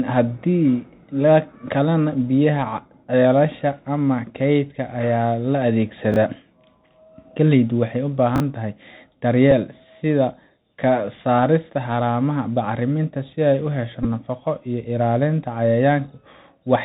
haddii kalena biyaha ceelasha ama kaydka ayaa la adeegsadaa. Galleydu waxay u baahan tahay daryeel – sida ka saarista haramaha, bacriminta si ay u hesho nafaqo, iyo ilaalinta cayayaanka